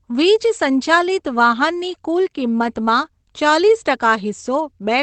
વીજ સંચાલિત વાહનની કુલ કિંમતમાં ચાલીસ ટકા હિસ્સો